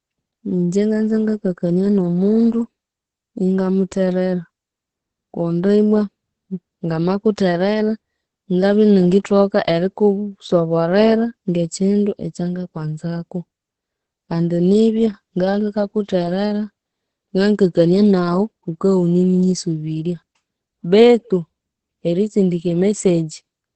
Ingye nganza ingakania n'omundu, ingamutherera, kundi ibbwa ngamakutherera ngabya iningithoka erikubu soborera ng'ekindu ekyangakwanzaku, kandi nibya ngabya ingakakutherera, ngabya ingakakania nawu, wukabya iwunemunyisubirya, betu eritsindika e message,